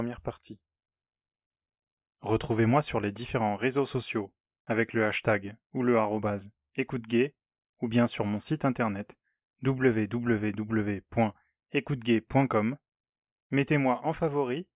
première partie. Retrouvez-moi sur les différents réseaux sociaux avec le hashtag ou le arrobase écoute ou bien sur mon site internet www.écoutegay.com. Mettez-moi en favori